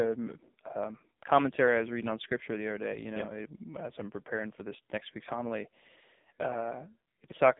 the um, commentary I was reading on Scripture the other day, you know, yeah. it, as I'm preparing for this next week's homily, uh, it's talking